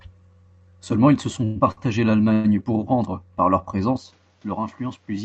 Seulement ils se sont partagés l'Allemagne pour rendre, par leur présence, leur influence plus immédiate.